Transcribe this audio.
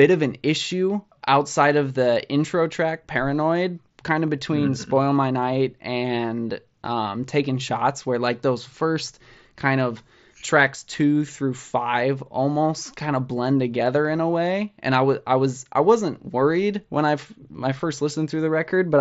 of an issue outside of the intro track, Paranoid, kind of between mm-hmm. Spoil My Night and um, taking shots where like those first kind of tracks two through five almost kind of blend together in a way and i was i was i wasn't worried when i my first listened through the record but